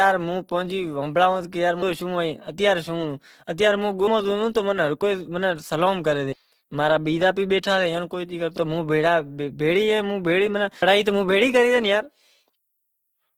سوچاں ہوں شوں آز کتھ بیٹھو ساں۔